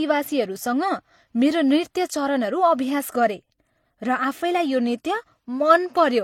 आदिवासीहरूसँग मेरो नृत्य चरणहरू अभ्यास गरेँ र आफैलाई यो नृत्य मन पऱ्यो।